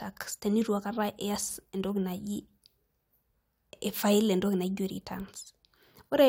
teneitu aikata ias entoki naji,i fil entoki naijo returns ore